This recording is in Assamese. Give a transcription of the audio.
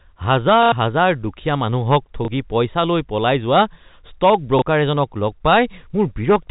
হাজাৰ হাজাৰ দুখীয়া মানুহক ঠগি পইচা লৈ পলাই যোৱা ষ্টক ব্ৰকাৰ এজনক লগ পাই মোৰ বিৰক্তি